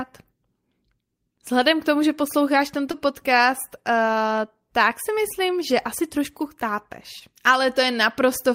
Vzhledem k tomu, že posloucháš tento podcast, uh, tak si myslím, že asi trošku tápeš. Ale to je naprosto